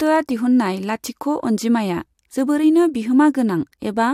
दिहुन्नाय लाथिख' अन्जिमाया जोबोरैनो बिहोमा गोनां एबा